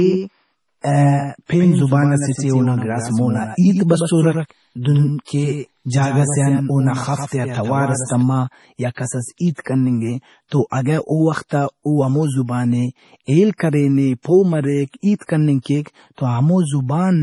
کہ آ- پین زبان ئسے ٹے اونا گڑاس مونا ہیت بسُّرک دہن کہ جاگہ سے ان اونا خفتے آ توارس تمّا یا کسس ہیت کننگ اے تواگہ او وختا اوہموزبان ئے ہیل کرینے، پو مریک، ہیت کننگ کیک تو ہمو زبان